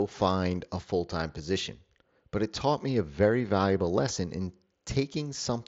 find a full time position. But it taught me a very valuable lesson in taking something